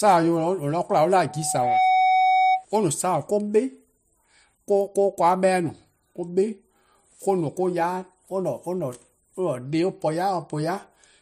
Saworn: :yor :or :ne-a 'de 'kwla an 'da-dih-a 'jii-saworn, :or-a: no saworn :or 'beh 'i, ka :or-a' ken-dih 'beh-a no, or 'beh 'i, or-a'a: deh or po-a yai', or po-a yai, me-: